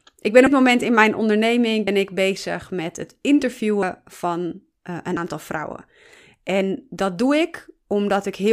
Ik ben op dit moment in mijn onderneming ben ik bezig met het interviewen van eh, een aantal vrouwen. En dat doe ik omdat ik heel